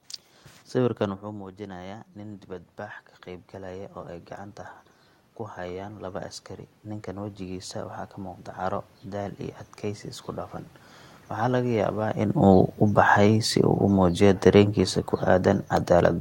Sawirkan wuxuu muujinayaa nin dibadbax ka qaybgalaya oo ay gacanta ku hayaan laba askari. Ninkan wajigiisa waxaa ka muuqda caro, daal, iyo adkaysi isku dhafan – waxaa laga yaabaa inuu u baxay si uu u muujiyo dareenkiisa ku aaddan cadaalad